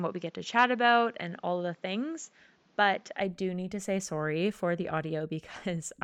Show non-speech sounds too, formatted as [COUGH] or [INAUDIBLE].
what we get to chat about and all the things. But I do need to say sorry for the audio [LAUGHS] because